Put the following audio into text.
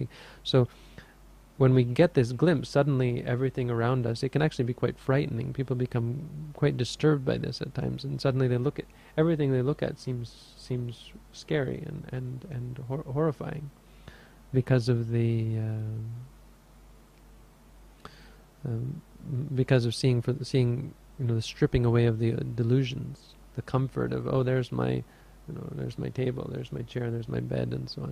So when we get this glimpse, suddenly everything around us, it can actually be quite frightening. People become quite disturbed by this at times, and suddenly they look at everything they look at seems seems scary and and and hor- horrifying because of the. Uh, um, because of seeing for seeing you know the stripping away of the uh, delusions the comfort of oh there's my you know there's my table there's my chair there's my bed and so on